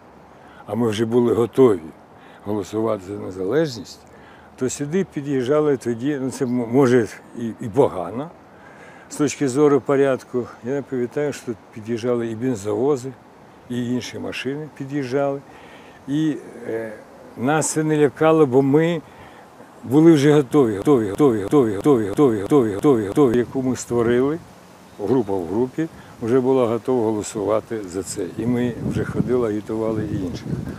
а ми вже були готові голосувати за незалежність, то сюди під'їжджали тоді, ну це може і, і погано. З точки зору порядку, я не пам'ятаю, що тут під'їжджали і бензовози, і інші машини під'їжджали. І е, нас це не лякало, бо ми були вже готові яку ми створили, група в групі, вже була готова голосувати за це. І ми вже ходили, агітували і інших.